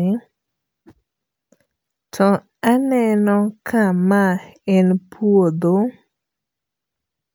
to aneno ka ma en puodho